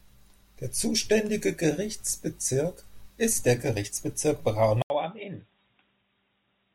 Der zuständige Gerichtsbezirk ist der Gerichtsbezirk Braunau am Inn.